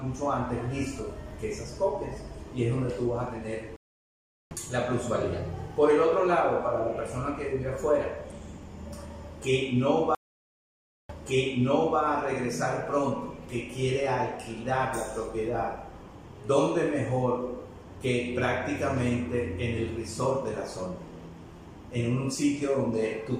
mucho antes listos que esas copias. Y es donde tú vas a tener la plusvalía. Por el otro lado, para la persona que vive afuera, que no va a regresar pronto, que quiere alquilar la propiedad, ¿dónde mejor que prácticamente en el resort de la zona? En un sitio donde tú